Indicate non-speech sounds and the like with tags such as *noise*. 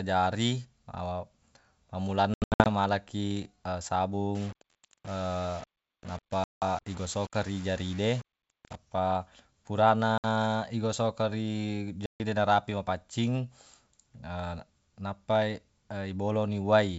jari *hesitation* pammulanna malakiq sabung *hesitation* nappa igosokeng ri jaride nappa purana igosokeng ri jaride narapi mapaccing, *hesitation* nappai iboloni uwai